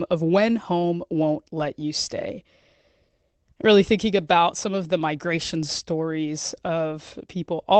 of when home won't let you stay really thinking about some of the migration stories of people